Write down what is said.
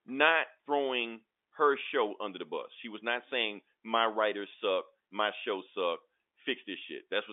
not throwing her show under the bus. She was not saying my writers suck, my show suck, fix this shit. That's